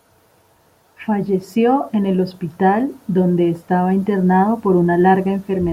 Falleció en el hospital donde estaba internado por una larga enfermedad.